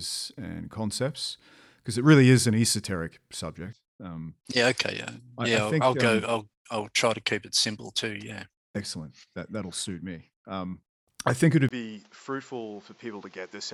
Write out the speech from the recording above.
and concepts, because it really is an esoteric subject. Um, yeah. Okay. Yeah. I, yeah. I think, I'll, I'll um, go. I'll I'll try to keep it simple too. Yeah. Excellent. That that'll suit me. Um, I think it would be fruitful for people to get this.